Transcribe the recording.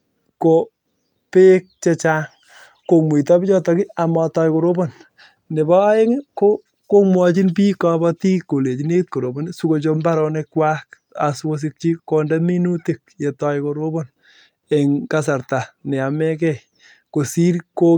neboo aeng komwachin bik kabatik kolechin nekit korobon sikochob mbaronik kwak engasarta